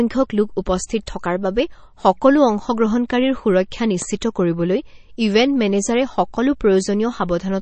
সংখ্যক লোক উপস্থিত থকাৰ বাবে সকলো অংশগ্ৰহণকাৰীৰ সুৰক্ষা নিশ্চিত কৰিবলৈ ইভেণ্ট মেনেজাৰে সকলো প্ৰয়োজনীয় সাৱধানতা